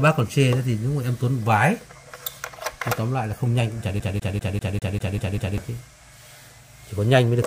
bác còn chê thì những người em tuấn vái Thế tóm lại là không nhanh cũng chả đến lượt ấy. chỉ có nhanh mới được